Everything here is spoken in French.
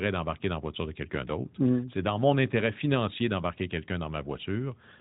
d'embarquer dans la voiture de quelqu'un d'autre, mm. c'est dans mon intérêt financier d'embarquer quelqu'un dans ma voiture,